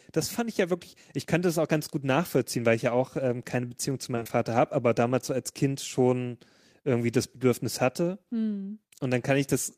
das fand ich ja wirklich, ich kannte das auch ganz gut nachvollziehen, weil ich ja auch ähm, keine Beziehung zu meinem Vater habe, aber damals so als Kind schon irgendwie das Bedürfnis hatte. Hm. Und dann kann ich das,